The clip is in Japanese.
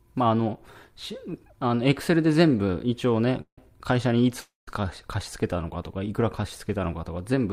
まああの、あのエクセルで全部一応ね、会社にいつ貸し付けたのかとか、いくら貸し付けたのかとか、全